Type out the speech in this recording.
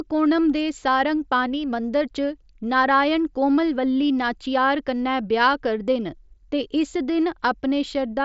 कुंभकोणम दे सारंगपानी मंदर च, नारायण कोमलवल्ली नाच्चीयार कन्नै ब्याह् करदे न ते इस दिन अपने